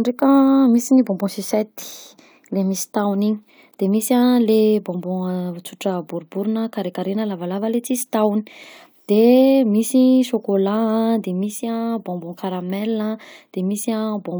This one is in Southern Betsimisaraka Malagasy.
ndraika: misy ny bonbon sucette, le misy tahony igny, de misy an le bonbon a tsotra boribory na carré carré na le lavalava le tsisy tahony, de misy chocolat an de misy an bonbon caramel an de misy an